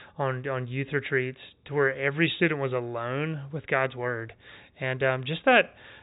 on, on youth retreats to where every student was alone with God's word. And um, just that,